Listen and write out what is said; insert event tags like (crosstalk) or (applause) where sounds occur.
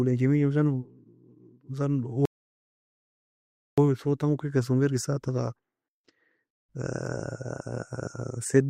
moley enchi menje hosan hosan aman en صوت ta ukir keson غير ka esada ta (hesitation) سد